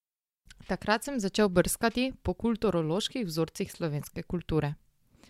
Takrat sem začel brskati po kulturoloških vzorcih slovenske kulture.